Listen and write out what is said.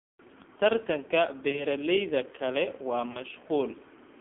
Tartanka beeralayda kale waa mashquul.